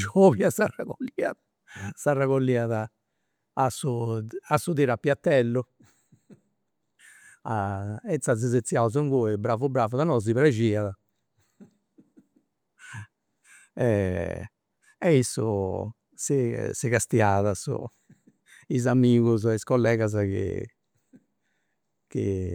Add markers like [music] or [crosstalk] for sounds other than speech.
giobias [laughs] s'arregolliat a su a su tiru a piatellu [laughs] e izaras si setziaus inguni bravus bravus, a nosu si praxiat, [laughs] e e issu si si castiat su [laughs] is amigus e is collegas [laughs] chi